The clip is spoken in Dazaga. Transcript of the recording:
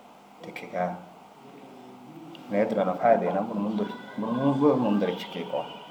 Ti kegaa mire u duro na fayida ini buru mundu ru mundu ru cikii koo.